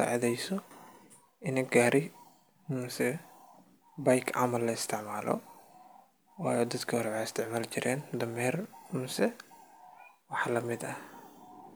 kasacideeso in gaari mise la isticmaalo, waayo dadki hore waxeey isticmaali jireen dameer mise wax lamid ah.